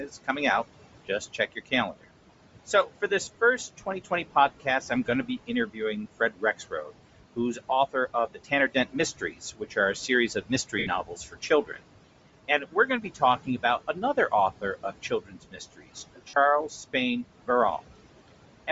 is coming out, just check your calendar. So for this first 2020 podcast, I'm going to be interviewing Fred Rexrode, who's author of the Tanner Dent Mysteries, which are a series of mystery novels for children. And we're going to be talking about another author of children's mysteries, Charles Spain Verral.